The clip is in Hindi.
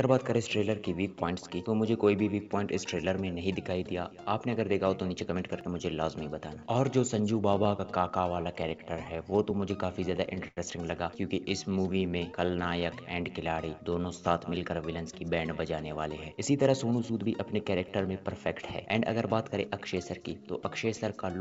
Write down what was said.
बात करें इस ट्रेलर की वीक पॉइंट्स की तो मुझे कोई भी वीक पॉइंट इस ट्रेलर में नहीं दिखाई दिया आपने अगर देखा हो तो नीचे कमेंट करके मुझे लाजमी बताना और जो संजू बाबा का काका वाला कैरेक्टर है वो तो मुझे काफी ज्यादा इंटरेस्टिंग लगा क्यूँकी इस मूवी में कल एंड खिलाड़ी दोनों साथ मिलकर विलन की बैंड बजाने वाले है इसी तरह सोनू सूद भी अपने कैरेक्टर में परफेक्ट है एंड अगर बात करें अक्षय सर की तो अक्षय सर का